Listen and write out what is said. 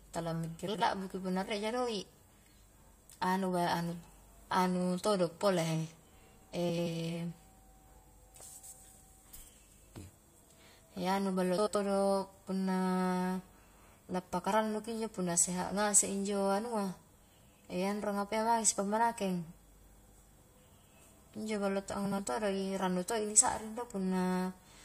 tala mikkiri labbu ki punna rieja doik, anu ba anu, anu todo pole he, anu ballo todo punna la pakarannuki injo, punna seha' ngase injo anua, anronga apa ya mange sipammanakeng, injo ballo to anganu todoi rannu to i ni sakring do punna